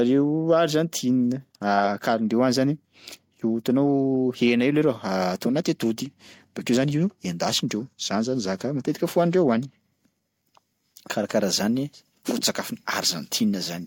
Zareo Argentine, kalindreo any zany io hitanao hena io leroa atao anaty atody bakeo zany io endasindreo zany zany zaka matetika fohanindreo any. Karakaraha zany foto-tsakafon'i Argentine zany.